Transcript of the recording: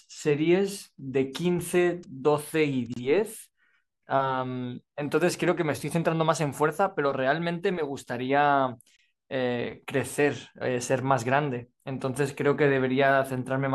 series de 15 12 y diez Am, entonces creo que me estoy centrando más en fuerza, pero realmente me gustaría eh, crecer, eh, ser más grande. Entonces creo que debería centrarme